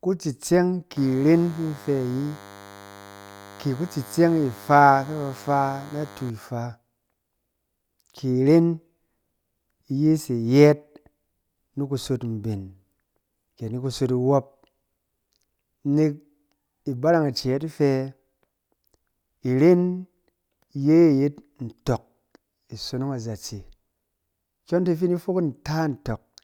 Kutsiksɛng ke iren fi nfɛ ayi. Ke ku tsitsɛng ifa fɛ ba fan a atu ifa, ke iren iyɛ re yɛɛt ni kusot mben ke ni kusot iwɔb. Nek ibarang icɛɛt fɛ iren ye iyet ntɔk tsonong a zatse, kyɔnti fi ndi fɔk yit nta ntɔk,